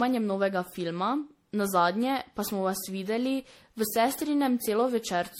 snemanjem novega filma, nazadnje pa smo vas videli v sestrinem celovečercu